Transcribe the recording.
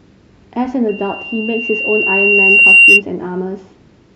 as an adult he makes his own Iron Man costumes and armours